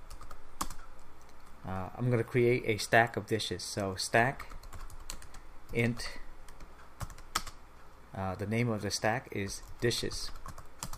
uh, I'm gonna create a stack of dishes so stack int uh, the name of the stack is dishes